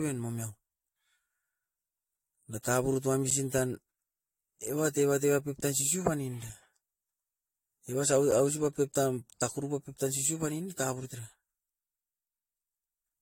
momiou. Na taburut wamsin tan eva, evat, evat pep tan sisiup pan inda. Eva ausipap pep tan takuruma pep tan sisiup pan in'ne taburut era.